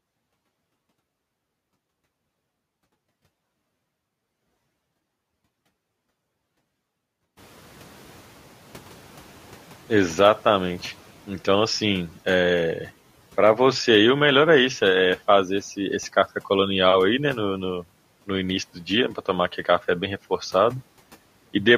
Exatamente. Então, assim, é... para você aí, o melhor é isso, é fazer esse, esse café colonial aí, né, no, no, no início do dia, para tomar aquele café bem reforçado. E